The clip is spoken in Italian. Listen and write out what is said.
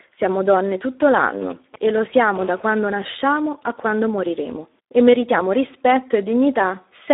siamo donne tutto l'anno e lo siamo da quando nasciamo a quando moriremo e meritiamo rispetto e dignità